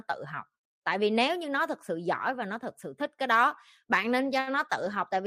tự học tại vì nếu như nó thật sự giỏi và nó thật sự thích cái đó bạn nên cho nó tự học tại vì